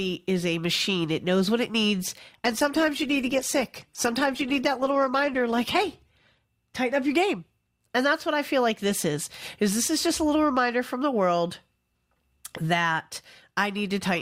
is a machine, it knows what it needs. And sometimes you need to get sick. Sometimes you need that little reminder, like, hey, tighten up your game. And that's what I feel like this is. Is this is just a little reminder from the world that I need to tighten